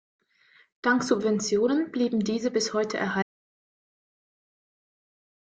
Dank Subventionen blieben diese bis heute erhalten